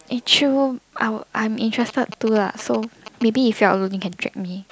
eh true I'll I'm interested too lah so maybe if you're alone you can drag me